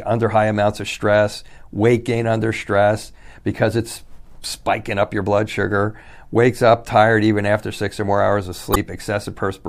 under high amounts of stress, weight gain under stress because it's spiking up your blood sugar, wakes up tired even after six or more hours of sleep, excessive perspiration